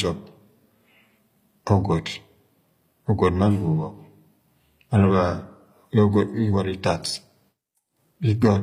chop. ọgọt. ọgọt ma anugo ubọk anugo-a- iyu guri itat itat